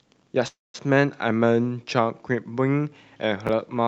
Yusman Aman Chan Kim Boon and Halimah